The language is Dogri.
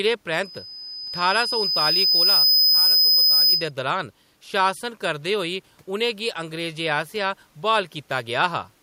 परैंत्त , ठारां सौ उतालीं कोला ठारां सौ बतालीं दे दौरान शासन करदे होई, उʼनें गी अंग्रेजें आसेआ ब्हाल कीता गेआ हा।